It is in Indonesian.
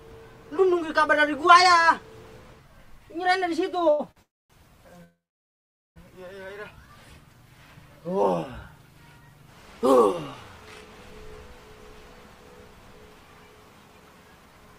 Lu nunggu kabar dari gua ya. Nyerahin dari situ. Eh, iya, iya, iya. Wah. Uh. uh.